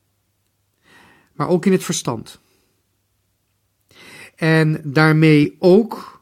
maar ook in het verstand. En daarmee ook